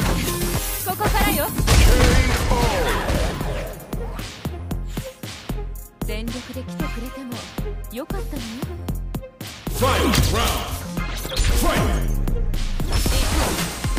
Fight! Round! Fight!